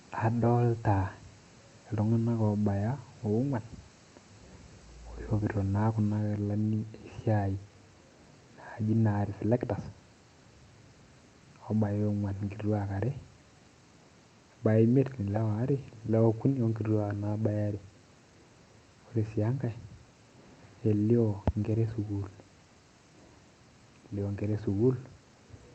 kadolta ltunganak obaya onguan ishopito na kuna kilani esiai naaji na reflectors obaya ong'uan nkituak are neakuobaya onguan ore si enkaeeliobnkera esukul